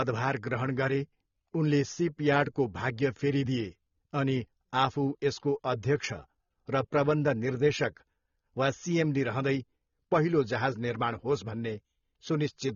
पदभार ग्रहण गरे, उनले सिपयार्डको भाग्य फेरिदिए अनि आफू यसको अध्यक्ष र प्रबन्ध निर्देशक वा सिएमडी रहँदै पहिलो जहाज निर्माण होस् भन्ने सुनिश्चित